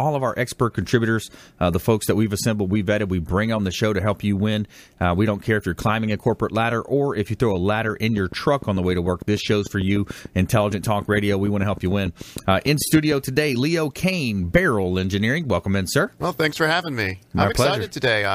all of our expert contributors, uh, the folks that we've assembled, we vetted, we bring on the show to help you win. Uh, we don't care if you're climbing a corporate ladder or if you throw a ladder in your truck on the way to work. This show's for you. Intelligent Talk Radio. We want to help you win. Uh, in studio today, Leo Kane, Beryl Engineering. Welcome in, sir. Well, thanks for having me. My I'm pleasure. excited today. Uh,